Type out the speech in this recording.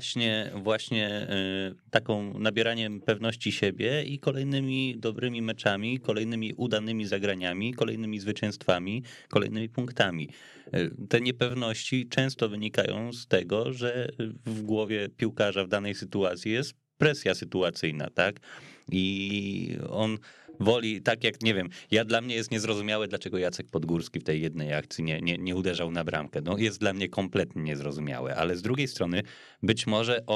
właśnie, właśnie y, taką nabieraniem pewności siebie i kolejnymi dobrymi meczami, kolejnymi udanymi zagraniami, kolejnymi zwycięstwami, kolejnymi punktami. Y, te niepewności często wynikają z tego, że w głowie piłkarza w danej sytuacji jest presja sytuacyjna, tak? I on woli, tak jak, nie wiem, ja dla mnie jest niezrozumiałe, dlaczego Jacek Podgórski w tej jednej akcji nie, nie, nie uderzał na bramkę. No, jest dla mnie kompletnie niezrozumiałe, ale z drugiej strony być może